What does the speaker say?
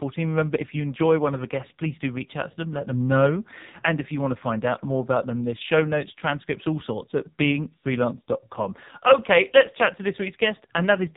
14. Remember, if you enjoy one of the guests, please do reach out to them, let them know. And if you want to find out more about them, there's show notes, transcripts, all sorts at beingfreelance.com. Okay, let's chat to this week's guest, and that is